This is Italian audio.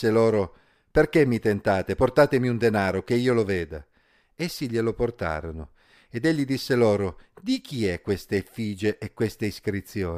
loro, Perché mi tentate? Portatemi un denaro, che io lo veda. Essi glielo portarono ed egli disse loro, Di chi è questa effigie e questa iscrizione?